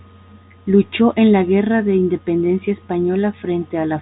Luchó en la Guerra de Independencia Española frente a la